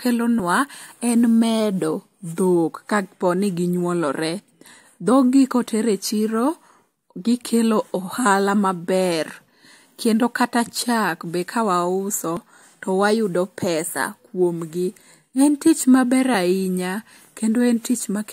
gimokelonwa en medo dhok ka po ni ginyuolore. Dhogi koter e chiro, gikelo ohala maber. Kendo kata chak be kawauso towayudo pesa kuomgi. En tich maber ahinya kendo en tich